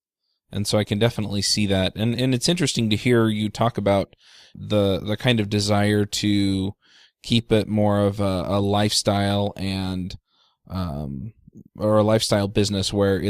And so I can definitely see that. And, and it's interesting to hear you talk about the, the kind of desire to keep it more of a, a lifestyle and, um, or a lifestyle business where